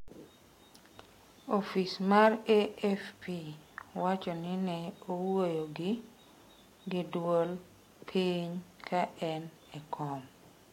"Ofis mar AFP wacho ni ne owuoyo gi ""gi dwol piny ka en e kom"".